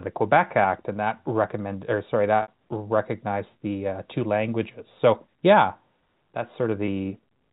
the Quebec Act, and that recommend or sorry, that recognized the uh, two languages. So yeah, that's sort of the